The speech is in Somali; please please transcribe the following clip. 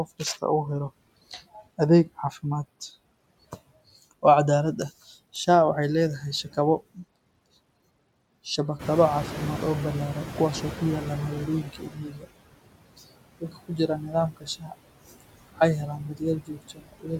qof kasta uu helo adeeg caafimaad oo cadaalad ah. SHA waxay leedahay shabakado caafimaad oo ballaaran kuwaas oo ku yaalla magaalooyinka iyo miyiga. Dadka ku jira nidaamka SHA waxay helaan daryeel joogto ah iyadoo